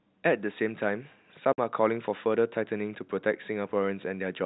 at the same time some are calling for further tightening to protect Singaporeans and their